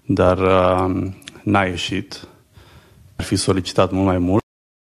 Dar n-a ieșit fi solicitat mult mai mult